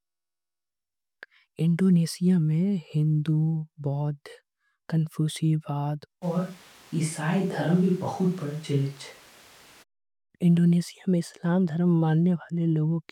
इंडोनेशिया। में इसाई धर्म के समूह बहुत छे इंडोनेशिया। में हिंदू ईसाई बौद्ध धर्म